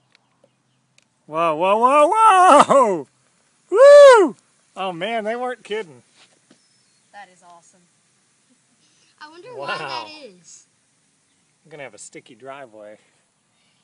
Whoa, whoa, whoa, whoa! Woo! Oh man, they weren't kidding. That is awesome. I wonder wow. why that is. I'm gonna have a sticky driveway.